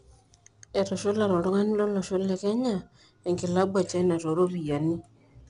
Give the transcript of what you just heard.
Etushulare oltungani lolosho le kenya enkilabu e china toropiani